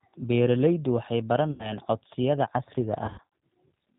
Beeraleydu waxay baranayaan codsiyada casriga ah.